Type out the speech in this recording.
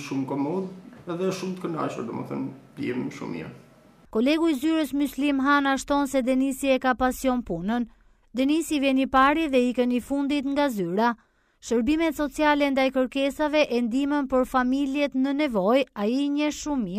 shumë komod edhe shumë të kënashur, do më tënë, pjemë shumë mirë. Kolegu i zyrës Muslim Hana shton se Denisi e ka pasion punën, Denisi vjen i pari dhe ikën i fundit nga zyra. Shërbimet sociale ndaj kërkesave e ndimën për familjet në nevoj, a i një shumë